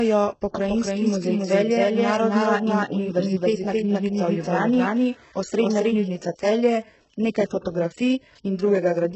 jo Pokrajinski muzej Celje, Narodna in Univerzitetna knjižnica v Ljubljani, Osrednja knjižnica Celje, nekaj fotografij in drugega